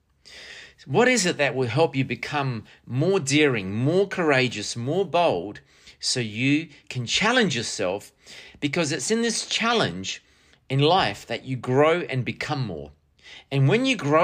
What is it that will help you become more daring, more courageous, more bold so you can challenge yourself? Because it's in this challenge in life that you grow and become more. And when you grow